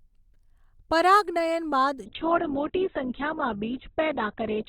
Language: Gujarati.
પરાગનયન બાદ છોડ મોટી સંખ્યામાં બીજ પેદા કરે